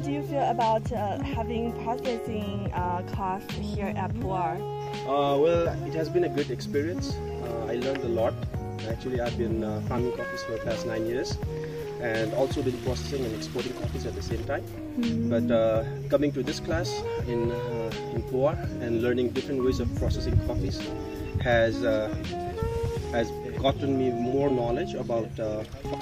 do you feel about uh, having processing uh, class here at Pu'Er? Uh, well, it has been a great experience. Uh, I learned a lot. Actually, I've been uh, farming coffees for the past nine years and also been processing and exporting coffees at the same time. Mm -hmm. But uh, coming to this class in, in Pu'Er and learning different ways of processing coffees has has gotten me more knowledge about uh, uh,